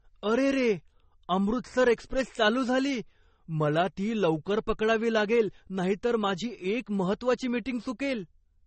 अरेरे! अमृतसर एक्स्प्रेस चालू झाली. मला ती लवकर पकडावी लागेल नाहीतर माझी एक महत्त्वाची मीटिंग चुकेल!